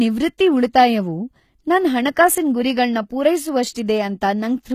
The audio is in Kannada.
ನಿವೃತ್ತಿ ಉಳಿತಾಯವು ನನ್ ಹಣಕಾಸಿನ್ ಗುರಿಗಳನ್ ಪೂರೈಸುವಸ್ಟಿದೆ ಅಂತ ನಂಗ್